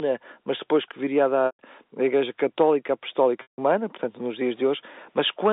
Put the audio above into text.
mas depois que viria a dar a Igreja Católica Apostólica Romana, portanto, nos dias de hoje, mas quando